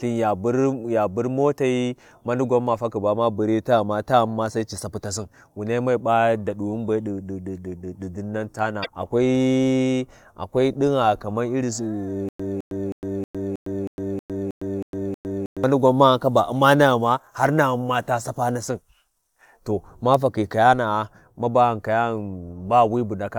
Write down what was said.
Lthin ya burya bur motai, mani gwan mani gwan unafakhi ba ma buri taghima, taghinma sai su sapi tasi wunaimai P’a daɗuni be ɗi du-du-du dinnan tana’a, akwai ɗingha Iri manigwan mu ndaka ba U’mma naghima har maghin mata saoa nasin, to ma fakhi kayanaa madan kayana ba wi bu ndaka